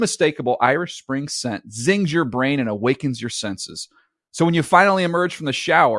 unmistakable Irish Spring scent zings your brain and awakens your senses. So when you finally emerge from the shower,